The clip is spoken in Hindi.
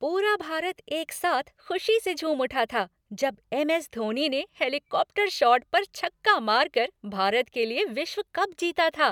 पूरा भारत एक साथ खुशी से झूम उठा था जब एमएस धोनी ने हेलीकॉप्टर शॉट पर छक्का मारकर भारत के लिए विश्व कप जीता था।